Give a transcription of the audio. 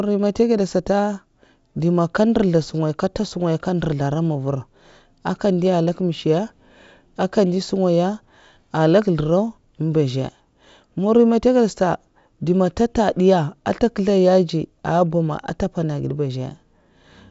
sata, ndè man nkè ndrizlè ara mahvar aka ndèya a nlèm misiya aka ndiy'sungaya a nlèk nslraw'èm bazhè mborori man ntè gada sata ndè mantètè a ndiya a yaji an bama at ntè ndiy